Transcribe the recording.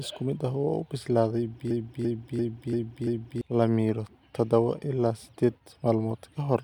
isku mid ah oo u bislaaday, biyaha la miiro tadawa ila sideed maalmood ka hor